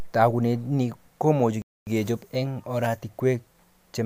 Tagunet ni komuch kechob eng oratikwe